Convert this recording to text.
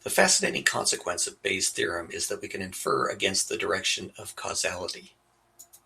The fascinating consequence of Bayes' theorem is that we can infer against the direction of causality.